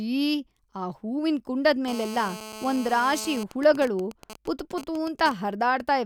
ಶ್ಶೀ.. ಆ ಹೂವಿನ್ ಕುಂಡದ್ಮೇಲೆಲ್ಲ ಒಂದ್ರಾಶಿ ಹುಳಗಳು ಪುತುಪುತೂಂತ ಹರ್ದಾಡ್ತಾ ಇವೆ.